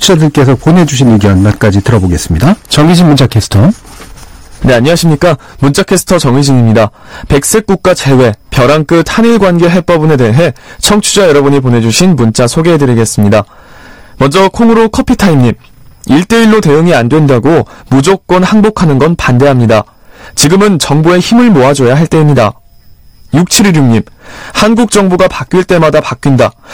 청취자들께서 보내주신 의견 몇 가지 들어보겠습니다. 정의진 문자캐스터. 네, 안녕하십니까. 문자캐스터 정의진입니다. 백색 국가 제외, 벼랑 끝 한일 관계 해법은에 대해 청취자 여러분이 보내주신 문자 소개해드리겠습니다. 먼저 콩으로 커피타임님. 1대1로 대응이 안 된다고 무조건 항복하는 건 반대합니다. 지금은 정부의 힘을 모아줘야 할 때입니다. 6716님. 한국 정부가 바뀔 때마다 바뀐다.